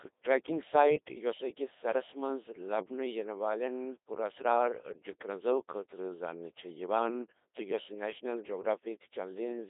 trekking site, یۄسہٕ أکس سرس منٛز لبنہٕ ینہٕ والٮ۪ن پُراسرار أڑِجہِ كرنٛزو خٲطرٕ زانٛنہٕ چھےٚ یوان، تہٕ یۄس نیشنل جیوگرافک چینلہِ ہنزِ